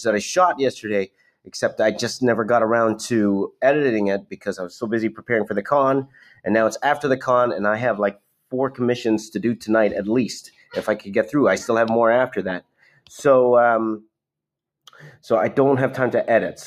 that I shot yesterday, except I just never got around to editing it because I was so busy preparing for the con, and now it's after the con, and I have like four commissions to do tonight at least, if I could get through. I still have more after that. So, um, so I don't have time to edit. So